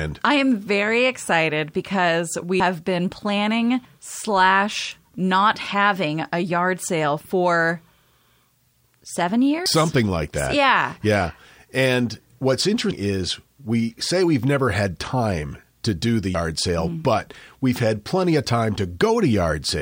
I am very excited because we have been planning slash not having a yard sale for seven years? Something like that. Yeah. Yeah. And what's interesting is we say we've never had time to do the yard sale, mm. but we've had plenty of time to go to yard